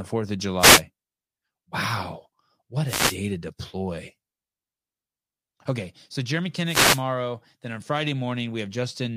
the Fourth of July. Wow, what a day to deploy! Okay, so Jeremy Kinnick tomorrow. Then on Friday morning, we have Justin